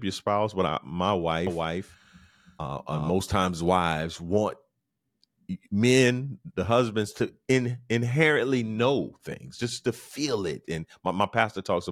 your spouse, but I, my wife, uh, and most times wives want men, the husbands, to in, inherently know things, just to feel it. And my, my pastor talks